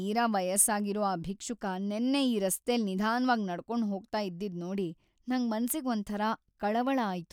ತೀರಾ ವಯಸ್ಸಾಗಿರೋ ಆ ಭಿಕ್ಷುಕ ನೆನ್ನೆ ಈ ರಸ್ತೆಲ್ ನಿಧಾನ್ವಾಗ್ ನಡ್ಕೊಂಡ್ ಹೋಗ್ತಾ ಇದ್ದಿದ್ದ್‌ ನೋಡಿ‌ ನಂಗ್ ಮನ್ಸಿಗ್‌ ಒಂಥರ ಕಳವಳ ಆಯ್ತು.